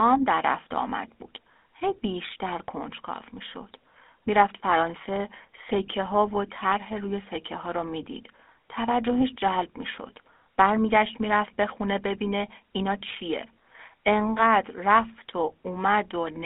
در رفت آمد بود هی بیشتر کنجکاو میشد. میرفت فرانسه سکه ها و طرح روی سکه ها رو میدید. توجهش جلب میشد. برمیگشت میرفت به خونه ببینه اینا چیه. انقدر رفت و اومد و